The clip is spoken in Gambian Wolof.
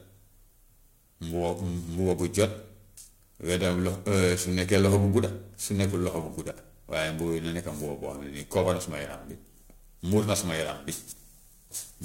mbuba mbuba bu jot waaye tam lox- su nekkee loxo bu gudda, su nekkul loxo bu gudda, waaye mbubu bi na nekka mbuba boo xam ne nii cover na suma yaram bi, muur na sama yaram bi